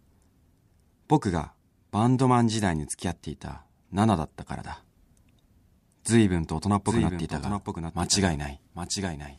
僕がバンドマン時代に付き合っていたナナだったからだ。随分と大人っぽくなっていたが、間違いない。